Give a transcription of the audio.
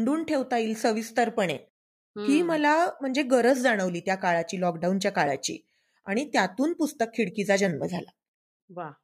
ठेवता येईल सविस्तरपणे ही मला म्हणजे गरज जाणवली त्या काळाची लॉकडाऊनच्या काळाची आणि त्यातून पुस्तक खिडकीचा जन्म झाला